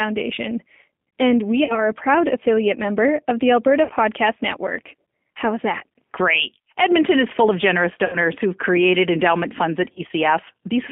Foundation, and we a proud affiliate member of the Alberta Podcast Network. How is that? Great. Edmonton is full of generous donors who've created endowment funds at ECF. These